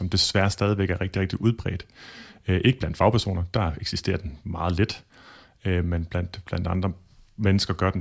som desværre stadigvæk er rigtig, rigtig udbredt. Øh, ikke blandt fagpersoner, der eksisterer den meget lidt, øh, men blandt, blandt andre mennesker gør den